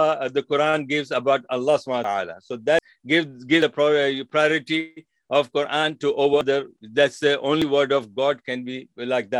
uh, the Quran gives about Allah subhanahu wa ta'ala. So that gives, gives the priority of Quran to over other. That's the only word of God can be like